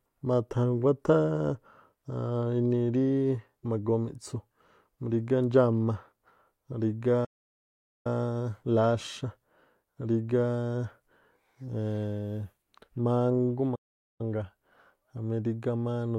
ma̱tha̱ nguátháá inii rí ma̱goo mi̱ꞌtsu, rígá ndxámá, rígá láxá, rígá mángú mangaa, jamí rígá má